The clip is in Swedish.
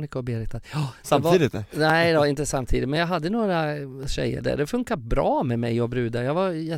Monica och Berit. Ja, samtidigt? Var, nej då, inte samtidigt. Men jag hade några tjejer där. Det funkar bra med mig och brudar. Jag var